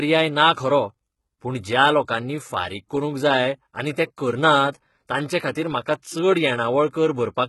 पर्याय ना खरो. पूण ज्या लोकांनी फारीक करूंक जाय आनी ते करनात, तांचेखातीर म्हाका चड येणावळ कर भरपाक